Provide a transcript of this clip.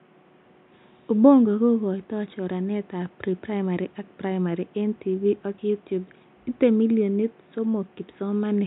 Ubongo kokoitoy choranetab pre-primary ak primary eng TV ak You Tube, ite millonit somok kipsomanink